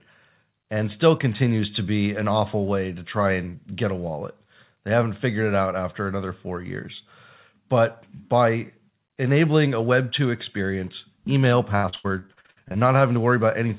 and still continues to be an awful way to try and get a wallet. They haven't figured it out after another four years. But by enabling a Web2 experience, email, password, and not having to worry about anything